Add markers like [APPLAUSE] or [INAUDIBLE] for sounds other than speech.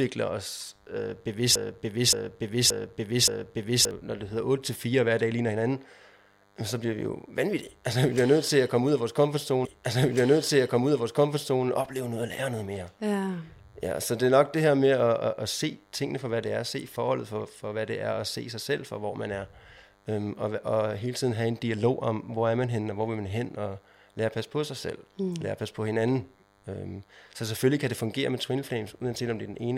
udvikle os øh, bevidst, Når det hedder 8-4 hver dag ligner hinanden, så bliver vi jo vanvittige. [LAUGHS] Altså, vi bliver nødt til at komme ud af vores komfortzone, opleve noget og lære noget mere. Ja. Ja, så det er nok det her med at, at, at se tingene for, hvad det er, se forholdet for, for, hvad det er, og se sig selv for, hvor man er. Øhm, og, og hele tiden have en dialog om, hvor er man hen, og hvor vil man hen, og lære at passe på sig selv, mm. lære at passe på hinanden. Øhm, så selvfølgelig kan det fungere med Twin Flames, uanset om det er den ene